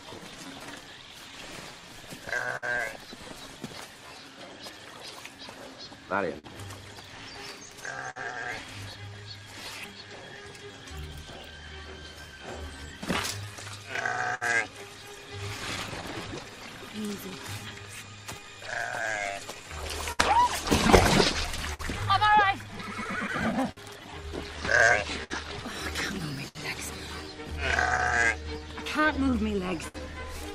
Not in. Easy. can't move me legs.